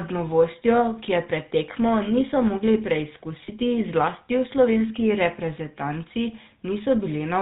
novostjo, ki je pred tekmo niso mogli preizkusiti, zlasti v slovenski reprezentanci niso bili